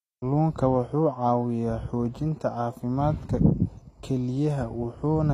Kalluunku wuxuu caawiyaa xoojinta caafimaadka kelyaha wuxuuna